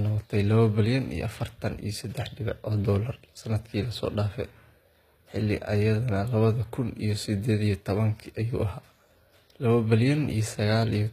noqtey lawa balyan iyo afartaan iyo sadex dibac oo dollar sanadkii lasoo dafe xili aya lawada kun iyo sadayotawanka ayu ahy lawa balyan iyo saqal iyo